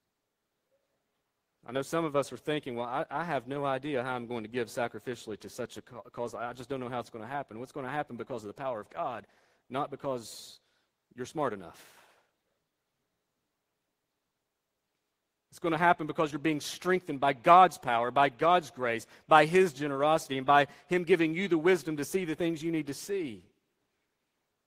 I know some of us are thinking, well, I, I have no idea how I'm going to give sacrificially to such a cause. I just don't know how it's going to happen. What's going to happen because of the power of God, not because you're smart enough. It's going to happen because you're being strengthened by God's power, by God's grace, by His generosity, and by Him giving you the wisdom to see the things you need to see.